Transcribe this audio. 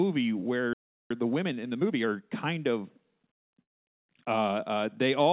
movie where the women in the movie are kind of uh, uh, they all